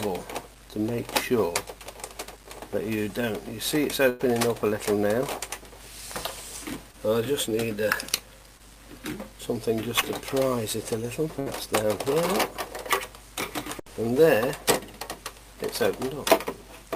to make sure that you don't. You see it's opening up a little now. I just need a something just to prise it a little, perhaps down here. And there, it's opened up.